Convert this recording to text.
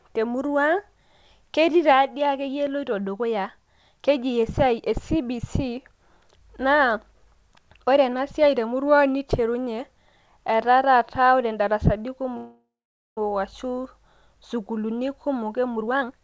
te murua ang ketii taa doi ake yie eloito dukuya , keji esiai e CBC, naa ore ena siai te murua ang neiterunye etaa taata ore `darasani kumok ashu sukuulini kumok e murua ang,